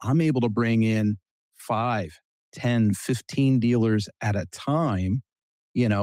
I'm able to bring in five 10, 15 dealers at a time, you know,